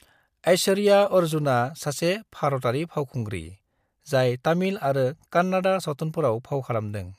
ऐश्वर्या अर्जुना सासे भारतारि फावखुंग्रि, जाय तामिल आरो कान्नादा सावथुनफोराव फाव खालामदों।